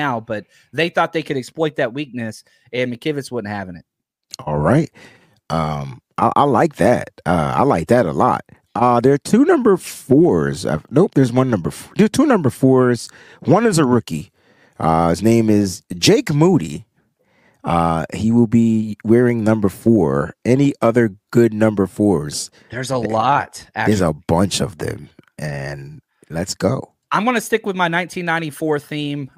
now, but they thought they could exploit that weakness, and McKivitz wasn't having it. All right, um, I, I like that. Uh, I like that a lot. Uh, there are two number fours. Uh, nope, there's one number. four. there are two number fours. One is a rookie. Uh, his name is Jake Moody. Uh, he will be wearing number four. Any other good number fours? There's a lot. Actually. There's a bunch of them, and let's go. I'm going to stick with my 1994 theme.